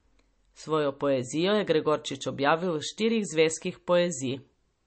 Svojo poezijo je Gregorčič objavil v štirih zvezkih Poezij.